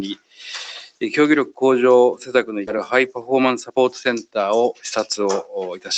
に、競技力向上施策の一るハイパフォーマンスサポートセンターを視察をいたし